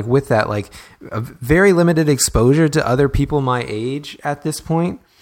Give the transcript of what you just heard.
with that, like a very limited exposure to other people my age at this point.